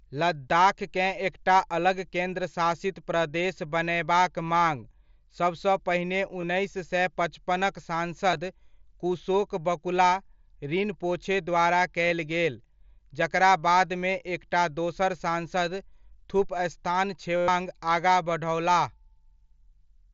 लद्दाखकेँ एकटा अलग केन्द्रशासित प्रदेश बनयबाक माङ, सबसँ पहिने उन्नैस सए पचपनक सांसद, कुशोक बकुला रिनपोछे द्वारा कयल गेल, जकरा बादमे एकटा दोसर सांसद थुपस्तान छेवांग आगा बढओलाह।